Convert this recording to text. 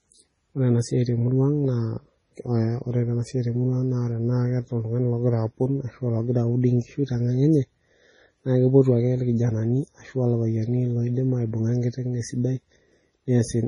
Wore ena siai temurua ang' naa wore enasiai temurua ang' naa teneeta oltungani lokira apon ashu lakira aud inkishu tenkang enye, naa kipotu ake orkijanani ashu aa irpayiani oidim aibunga enkiteng esidai,